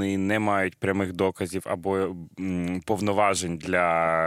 не мають прямих доказів або повноважень для